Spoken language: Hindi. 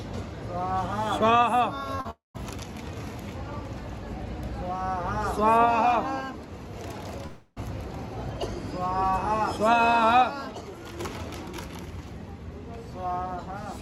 स्वाहा स्वाहा स्वाहा स्वाहा